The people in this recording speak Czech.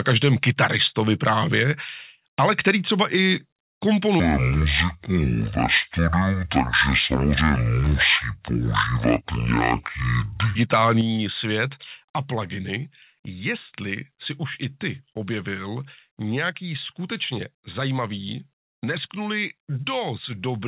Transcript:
každém kytaristovi právě, ale který třeba i komponuje muziku ve studiu, takže samozřejmě musí používat nějaký digitální svět a pluginy. Jestli si už i ty objevil nějaký skutečně zajímavý, nesknuli dost dobrý